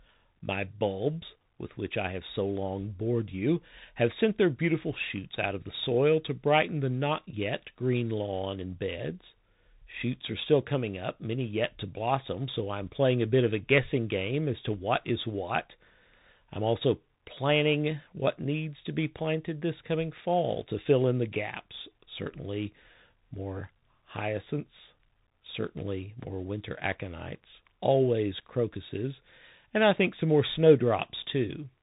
My bulbs, with which I have so long bored you, have sent their beautiful shoots out of the soil to brighten the not yet green lawn and beds. Shoots are still coming up, many yet to blossom, so I'm playing a bit of a guessing game as to what is what. I'm also planning what needs to be planted this coming fall to fill in the gaps. Certainly more hyacinths, certainly more winter aconites, always crocuses, and I think some more snowdrops too.